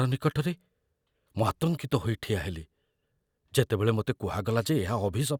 ନିକଟରେ ମୁଁ ଆତଙ୍କିତ ହୋଇ ଠିଆହେଲି ଯେତେବେଳେ ମୋତେ କୁହାଗଲା ଯେ ଏହା ଅଭିଶପ୍ତ